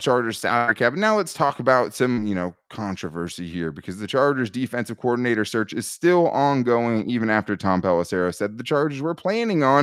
Chargers salary cap. Now let's talk about some, you know, controversy here because the Chargers defensive coordinator search is still ongoing, even after Tom Pelissero said the Chargers were planning on